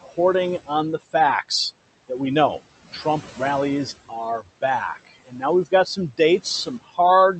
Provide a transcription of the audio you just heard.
reporting on the facts that we know. Trump rallies are back. And now we've got some dates, some hard